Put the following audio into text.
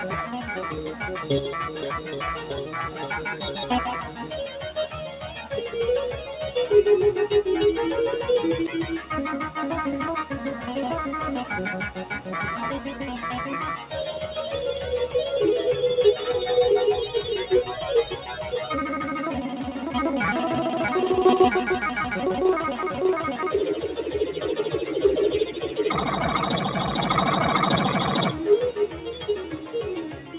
you.